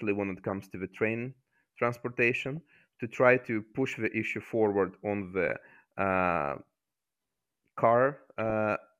when it comes to the train transportation, to try to push the issue forward on the uh, car uh,